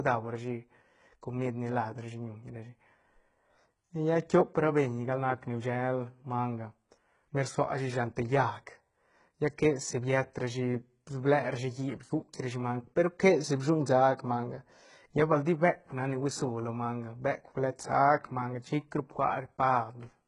daurashi comid ni las rashi ñun rashi lla tiop gal beñ nac ni bchel manga sua shi shan te llaäc lla que si biet rashi blerashi hiip bguitk rashi manga pe ru quesi bshuñ sac manga lla bal di beuk nac ni hui su lo manga beuk blet sac manga chic ru bcua rashi pa